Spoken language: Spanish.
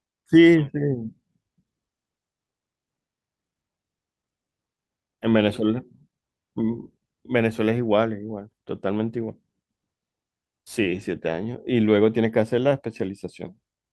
Sí, sí. En Venezuela, mm, Venezuela es igual, es igual, totalmente igual. Sí, siete años. Y luego tienes que hacer la especialización.